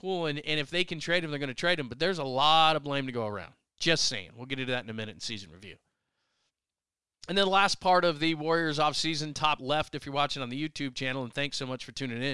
Poole, and, and if they can trade him, they're going to trade him. But there's a lot of blame to go around. Just saying. We'll get into that in a minute in season review. And then the last part of the Warriors offseason, top left, if you're watching on the YouTube channel, and thanks so much for tuning